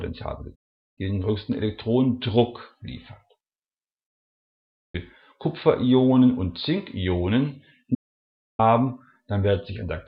besitzt, die den höchsten Elektronendruck liefert. Kupferionen und Zinkionen in haben, dann werden sich an der